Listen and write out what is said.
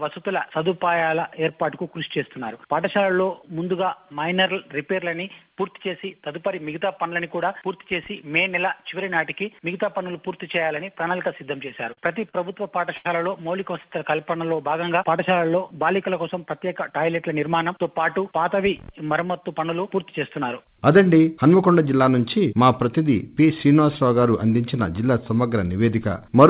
వసతుల సదుపాయాల ఏర్పాటుకు కృషి చేస్తున్నారు పాఠశాలల్లో ముందుగా మైనర్ రిపేర్లని పూర్తి చేసి తదుపరి మిగతా పనులని కూడా పూర్తి చేసి మే నెల చివరి నాటికి మిగతా పనులు పూర్తి చేయాలని ప్రణాళిక సిద్ధం చేశారు ప్రతి ప్రభుత్వ పాఠశాలలో మౌలిక వసతుల కల్పనలో భాగంగా పాఠశాలలో బాలిక ప్రయాణికుల కోసం ప్రత్యేక టాయిలెట్ల నిర్మాణంతో పాటు పాతవి మరమ్మత్తు పనులు పూర్తి చేస్తున్నారు అదండి హన్మకొండ జిల్లా నుంచి మా ప్రతినిధి పి శ్రీనివాసరావు గారు అందించిన జిల్లా సమగ్ర నివేదిక మరో